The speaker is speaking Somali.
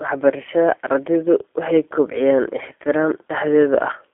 Waxbarashada, ardaydu waxay kobciyaan ixtiraam dhexdooda ah.